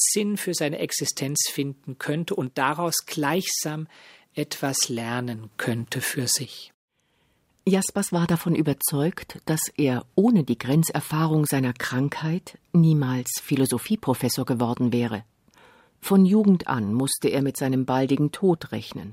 Sinn für seine Existenz finden könnte und daraus gleichsam etwas lernen könnte für sich. Jaspers war davon überzeugt, dass er ohne die Grenzerfahrung seiner Krankheit niemals Philosophieprofessor geworden wäre. Von Jugend an musste er mit seinem baldigen Tod rechnen.